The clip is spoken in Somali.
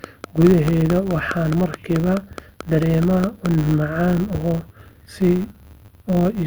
gudaheed waxaan markiiba dareemaa ur macaan oo i